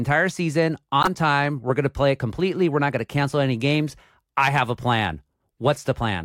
entire season on time. We're going to play it completely. We're not going to cancel any games. I have a plan. What's the plan?